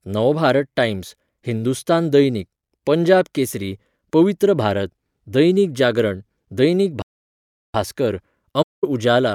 Navbharat Times, Hindustan Dainik, Punjab Kesari, Pavitra Bharat, Dainik Jagran, Dainik Bhaskar, Ujala,